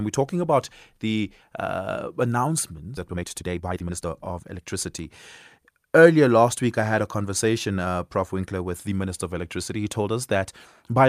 we're talking about the uh, announcements that were made today by the Minister of Electricity. Earlier last week, I had a conversation, uh, Prof. Winkler, with the Minister of Electricity. He told us that by